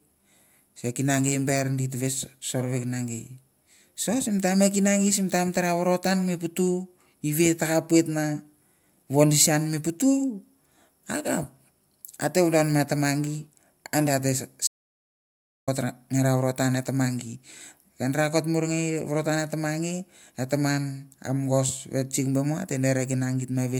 se kina gei ber di ta ves sorvekina gei. So sim taim e kina gi sim taim ta ra vorotan mi putu ive ta kapoit na vodisi ian mi putu, akap ate vodonme e tama gi, a di ate rakot nge ra e taman a mogos vetsik be mo ate deri e kina gi te me ves